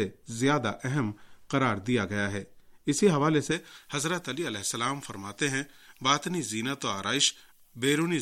سے زیادہ اہم قرار دیا گیا ہے اسی حوالے سے حضرت علی علیہ السلام فرماتے ہیں باطنی زینت و آرائش بیرونی